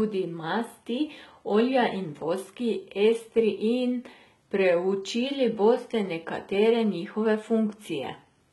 tudi masti, olja in voski estri, in preučili boste nekatere njihove funkcije.